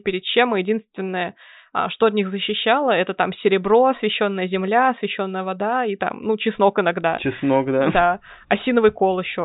перед чем, и единственное, а, что от них защищало, это там серебро, освященная земля, освященная вода и там, ну, чеснок иногда. Чеснок, да. Да. Осиновый кол еще,